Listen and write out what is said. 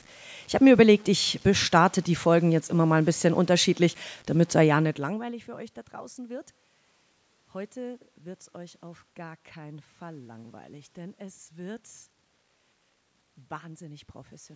Ich habe mir überlegt, ich bestarte die Folgen jetzt immer mal ein bisschen unterschiedlich, damit es ja nicht langweilig für euch da draußen wird. Heute wird es euch auf gar keinen Fall langweilig, denn es wird wahnsinnig professionell.